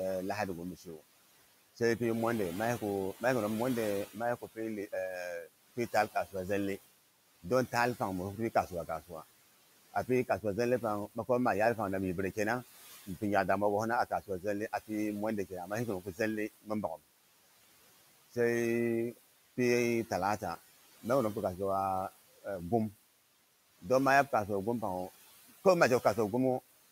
lahadi ngwu mishiwu. Sai pi monday ma yis ku pital kasuwa zali. Don taal pay mi yis sin pi kasuwa kasuwa, api kasuwa zali pang ɓakayom may da yepang da mi yip rakena. mipi gyak damuwa gohina a kasuwa zali a pi monday kenang. Ma yi nyinom ko zali mi boghom, sai pii talata, ma yis nyinom ko kasuwa gum. toh ma yap kasuwa gumpangu, kawai mazheko kasuwa gumu,